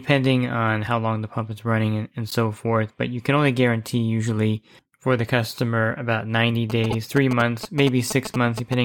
depending on how long the pump is running and, and so forth. But you can only guarantee usually for the customer about 90 days, three months, maybe six months, depending